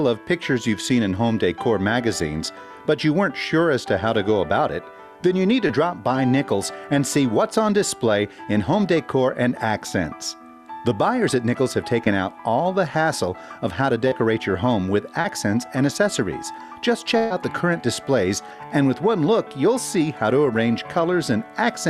of pictures you've seen in home decor magazines, but you weren't sure as to how to go about it, then you need to drop by Nichols and see what's on display in home decor and accents. The buyers at Nichols have taken out all the hassle of how to decorate your home with accents and accessories. Just check out the current displays, and with one look, you'll see how to arrange colors and accent